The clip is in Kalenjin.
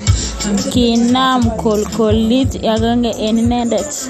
Kinam kokolkolit akonamge ak inendet.